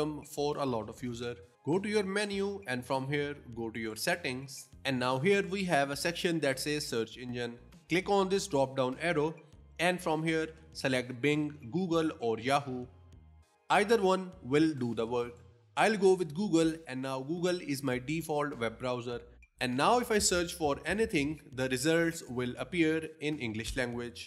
for a lot of user. Go to your menu and from here go to your settings. And now here we have a section that says search engine. Click on this drop down arrow and from here select Bing, Google or Yahoo. Either one will do the work. I'll go with Google and now Google is my default web browser. And now if I search for anything, the results will appear in English language.